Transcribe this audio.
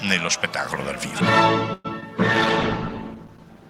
nello spettacolo dal vivo.